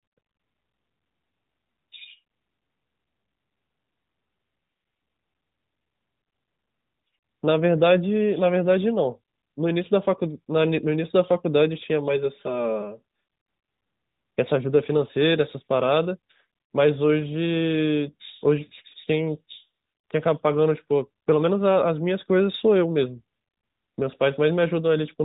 Na verdade, na verdade, não. No início da facu... na- No início da faculdade tinha mais essa... Essa ajuda financeira, essas paradas. Mas hoje, hoje quem, quem acaba pagando, tipo, pelo menos a- as minhas coisas sou eu mesmo. Meus pais mais me ajudam ali, tipo,